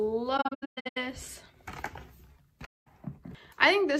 love this. I think this